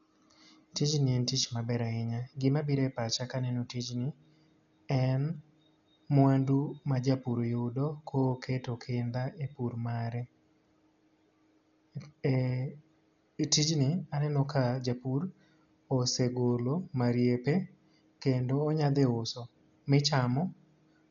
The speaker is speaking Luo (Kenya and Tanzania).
Tijni en tich maber ahinya. Gima biro e pacha ka aneno tijni, en mwandu ma japur yudo ka oketo kinda e pur mare. E e tijni, aneno ka japur osegolo mariepe, kendo onya dhi uso michamo.